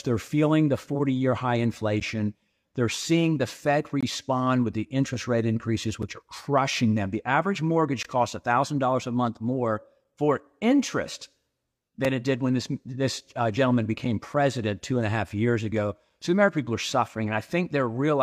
they're feeling the 40 year high inflation. They're seeing the Fed respond with the interest rate increases, which are crushing them. The average mortgage costs $1,000 a month more for interest than it did when this, this uh, gentleman became president two and a half years ago. So the American people are suffering, and I think they're realizing